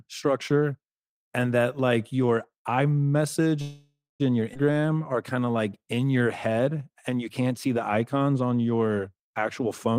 structure, and that like your iMessage and your Instagram are kind of like in your head and you can't see the icons on your actual phone.